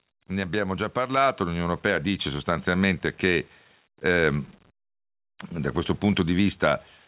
Ne abbiamo già parlato, l'Unione Europea dice sostanzialmente che eh, da questo punto di vista,